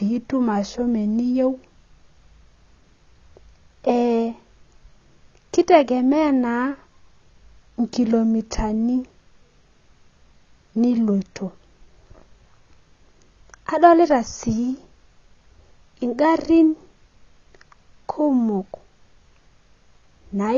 pitum ashomo eniyieu. Ki tegemea naa inkilomitani niloito. Kadolita si igarrin kumok